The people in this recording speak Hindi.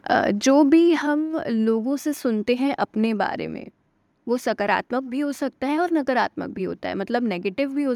जो भी हम लोगों से सुनते हैं अपने बारे में वो सकारात्मक भी हो सकता है और नकारात्मक भी होता है मतलब नेगेटिव भी हो